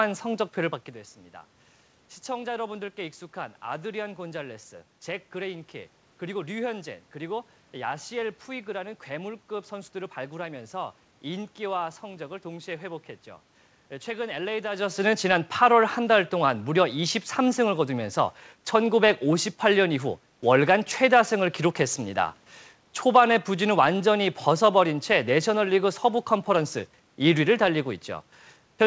성적표를 받기도 했습니다. 시청자 여러분들께 익숙한 아드리안 곤잘레스, 잭 그레인키, 그리고 류현진, 그리고 야시엘 푸이그라는 괴물급 선수들을 발굴하면서 인기와 성적을 동시에 회복했죠. 예, 최근 LA 다저스는 지난 8월 한 달 동안 무려 23승을 거두면서 1958년 이후 월간 최다승을 기록했습니다. 초반의 부진은 완전히 벗어버린 채 내셔널리그 서부 컨퍼런스 1위를 달리고 있죠.